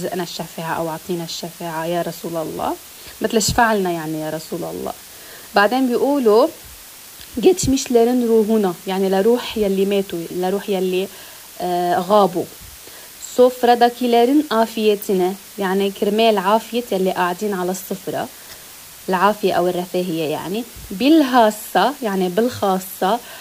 رزقنا الشفاعة أو أعطينا الشفاعة يا رسول الله مثل شفعلنا يعني يا رسول الله بعدين بيقولوا جيت مش لرن روحنا يعني لروح يلي ماتوا لروح يلي آه غابوا سفرة دكيلرن آفيتنا يعني كرمال عافية يلي قاعدين على السفرة العافية أو الرفاهية يعني بالهاصة يعني بالخاصة